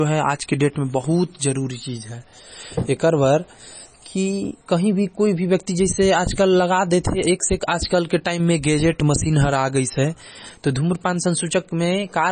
ठे सेंसर लगे रहेल, जो धुँआ मिले के बाद बजे लागथे। जेकर वजह से ओमन धुँआ के पता